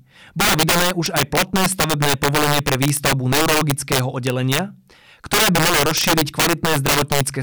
bolo vydané už aj platné stavebné povolenie pre výstavbu neurologického oddelenia, ktoré by malo rozšíriť kvalitné zdravotnícke